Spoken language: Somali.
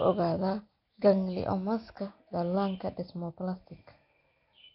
ogaadaa gangliomas-ka dhallaanka desmoplastic?